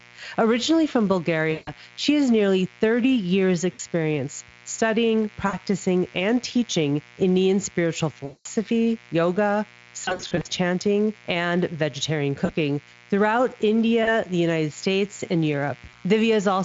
Originally from Bulgaria, she has nearly 30 years' experience studying, practicing, and teaching Indian spiritual philosophy, yoga, Sanskrit chanting, and vegetarian cooking throughout India, the United States, and Europe. Divya is also